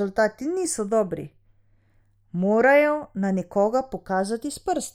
rezultati niso dobri, morajo na nekoga pokazati s prstom.